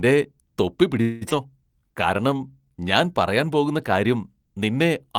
തൊപ്പി പിടിച്ചിരുന്നോ , കാരണം ഞാൻ പറയാൻ പോകുന്ന കാര്യം നിന്നെ